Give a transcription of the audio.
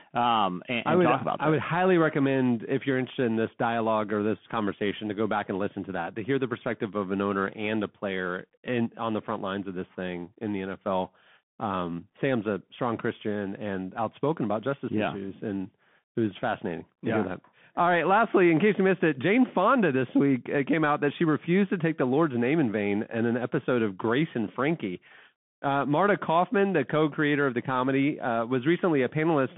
Um, and, and I would, talk about. That. I would highly recommend if you're interested in this dialogue or this conversation to go back and listen to that to hear the perspective of an owner and a player in on the front lines of this thing in the NFL um, Sam's a strong Christian and outspoken about justice yeah. issues, and it was fascinating to yeah. hear that. All right. Lastly, in case you missed it, Jane Fonda this week it uh, came out that she refused to take the Lord's name in vain in an episode of Grace and Frankie. Uh, Marta Kauffman, the co-creator of the comedy, uh, was recently a panelist